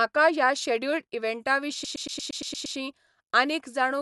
म्हाका ह्या शॅड्युल्ड इवँटाविशीं आनीक जाणून